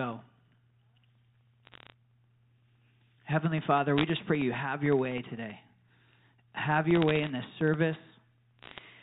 go. Heavenly Father, we just pray you have your way today. Have your way in this service.